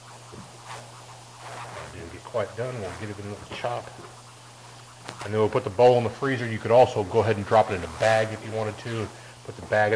Didn't get quite done. We'll give it another chop. And then we'll put the bowl in the freezer. You could also go ahead and drop it in a bag if you wanted to. Put the bag